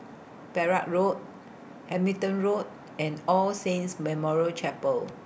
Perak Road Hamilton Road and All Saints Memorial Chapel